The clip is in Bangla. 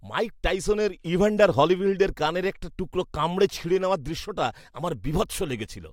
মাইক টাইসনের ইভ্যাণ্ডার হোলিফিল্ডের কানের একটা টুকরো কামড়ে ছিঁড়ে নেওয়ার দৃশ্যটা আমার বীভৎস লেগেছিল।